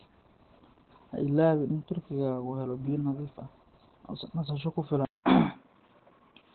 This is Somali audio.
Ha ilaawin in turkigaagu helo biyo nadiif ah, nasasho ku filan,